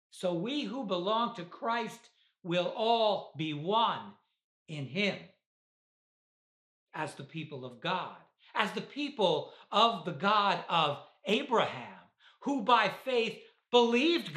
So we who belong to Christ will all be one in him as the people of God, as the people of the God of Abraham, who by faith believed